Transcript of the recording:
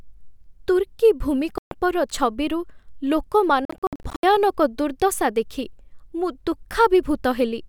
ତୁର୍କୀ ଭୂମିକମ୍ପର ଛବିରୁ ଲୋକମାନଙ୍କ ଭୟାନକ ଦୁର୍ଦ୍ଦଶା ଦେଖି ମୁଁ ଦୁଃଖାଭିଭୂତ ହେଲି